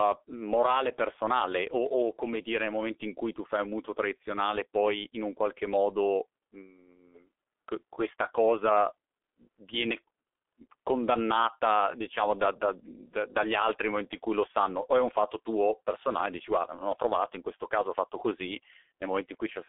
morale personale o, o, come dire nel momento in cui tu fai un mutuo tradizionale poi in un qualche modo mh, questa cosa viene condannata, diciamo, da, da, da, dagli altri nel momento in cui lo sanno, o è un fatto tuo personale, dici guarda, non ho trovato, in questo caso ho fatto così, nel momento in cui ci